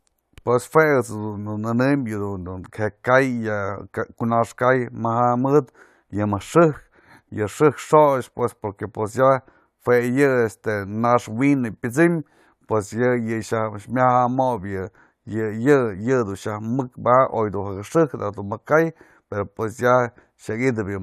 Pues jue ejt's dun nënëm yë dun je ka'ay ya kuna'ax ka'ay maja'a mëdë yë mëjk xë'ëjk, yë xë'ëjk xo'ox porque pues ya jue yë este naxwi'in yë pyët'sëm, pues yë myaja'a mob yë, yë-yë-yë dun xa'aj mëk maja padap oy naj jakë xë'ëjk du ma ka'ay, pues ya xyak ydëp yë